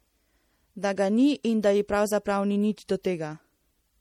Da ga ni in da ji pravzaprav ni nič do tega.